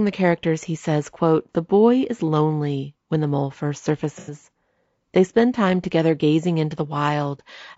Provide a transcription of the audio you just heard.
the characters, he says, quote, "The boy is lonely when the mole first surfaces. They spend time together gazing into the wild.